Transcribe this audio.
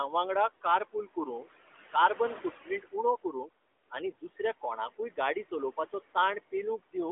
इश्टांवांगडा carpool करूंक, carbon footprint उणो करूंक आनी दुसऱ्या कोणाकूय गाडी चलोवपाचो ताण पेलूंक दिवंक